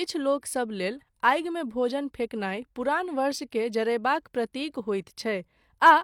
किछु लोकसब लेल, आगिमे भोजन फेकनाय पुरान वर्षकेँ जरयबाक प्रतीक होइत छै आ